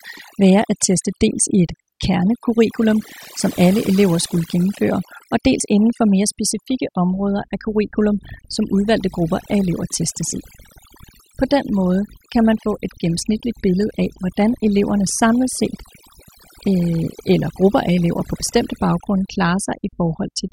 være at teste dels i et kernekurrikulum, som alle elever skulle gennemføre, og dels inden for mere specifikke områder af kurrikulum, som udvalgte grupper af elever testes i. På den måde kan man få et gennemsnitligt billede af, hvordan eleverne samlet set øh, eller grupper af elever på bestemte baggrunde klarer sig i forhold til